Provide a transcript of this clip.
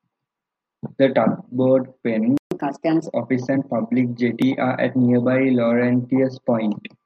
The tugboat pen, customs office and public jetty are at nearby Laurentius Point.